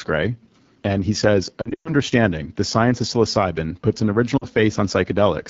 Grey, and he says, A new understanding, the science of psilocybin, puts an original face on psychedelics.